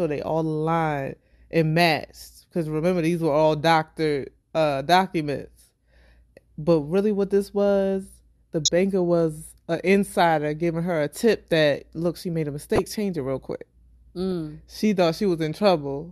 they all aligned and matched. Because remember, these were all doctor uh, documents. But really, what this was, the banker was an insider giving her a tip that, look, she made a mistake, change it real quick. Mm. She thought she was in trouble